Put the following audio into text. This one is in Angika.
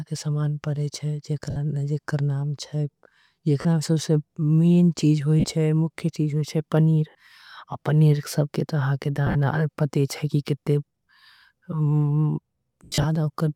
के समान। परे छे जेकरा नाम छे जेकरा मेन चीज होई छे। पनीर पनीर सबके पता होई छे के